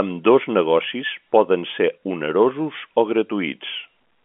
Ambdós negocis poden ser onerosos o gratuïts.